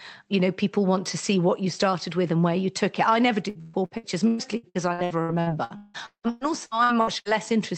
You know, people want to see what you started with and where you took it. I never do before pictures, mostly because I never remember. Um, and also, I'm much less interested